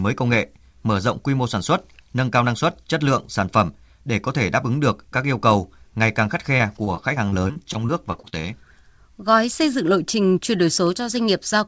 mới công nghệ, mở rộng quy mô sản xuất, nâng cao năng suất, chất lượng sản phẩm để có thể đáp ứng được các yêu cầu ngày càng khắt khe của khách hàng lớn trong nước và quốc tế. Gói xây dựng lộ trình chuyển đổi số cho doanh nghiệp do